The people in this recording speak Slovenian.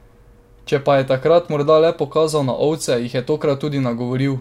Če pa je takrat morda le pokazal na ovce, jih je tokrat tudi nagovoril: